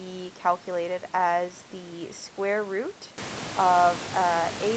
be calculated as the square root of uh,